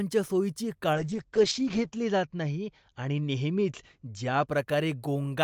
सोयीची काळजी कशी घेतली जात नाही आणि नेहमीच ज्या प्रकारे गोंगाट